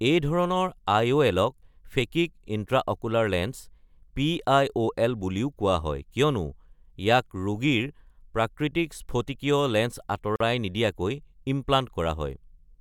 এই ধৰণৰ I O এলক phakic intraocular lens (P I. O L) বুলিও কোৱা হয়, কিয়নো ইয়াক ৰোগীৰ প্ৰাকৃতিক স্ফটিকীয় লেন্স আঁতৰাই নিদিয়াকৈ ইমপ্লাণ্ট কৰা হয়।